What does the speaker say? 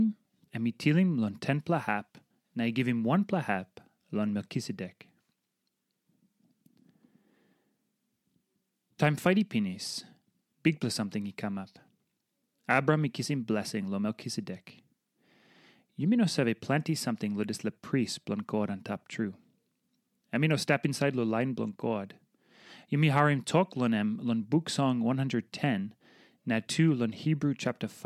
and mitilim lon ten plahap. Now give him one plahap lon Melchizedek. Time fighty pinis. Big plus something he come up. Abram ikisim blessing lo Melchizedek. no save plenty something lo dis le priest blon God on top true. no step inside lo line blon God. Yemiharim Tok Lunem Lun Book Song 110, natu 2 Lun Hebrew chapter